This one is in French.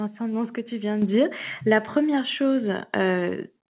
intéressantes dans ce que tu viens de dire. La première chose, euh,